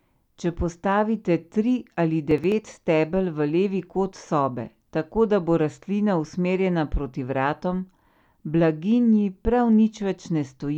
Če postavite tri ali devet stebel v levi kot sobe, tako da bo rastlina usmerjena proti vratom, blaginji prav nič več ne stoji